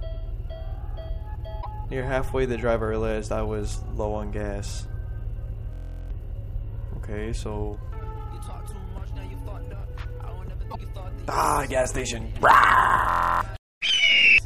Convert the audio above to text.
Near halfway, the driver realized I was low on gas. Okay, so... Ah, gas station.